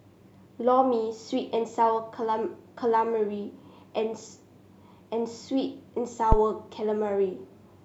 Lor Mee sweet and sour calamari and and sweet and sour calamari